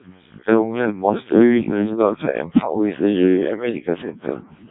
Carmelite Monastery Hollandse Club and Parkway Surgery and Medical Centre